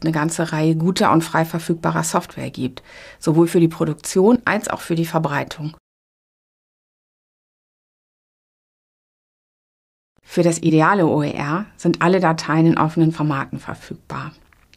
eine ganze Reihe guter und frei verfügbarer Software gibt, sowohl für die Produktion als auch für die Verbreitung. Für das ideale OER sind alle Dateien in offenen Formaten verfügbar.